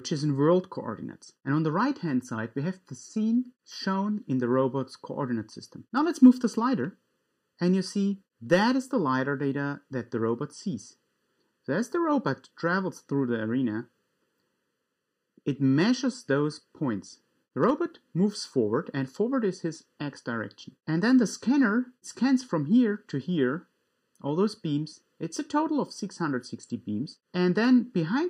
which is in world coordinates. And on the right hand side we have the scene shown in the robot's coordinate system. Now let's move the slider and you see that is the LiDAR data that the robot sees. So as the robot travels through the arena, it measures those points. The robot moves forward and forward is his X direction. And then the scanner scans from here to here, all those beams. It's a total of 660 beams. And then behind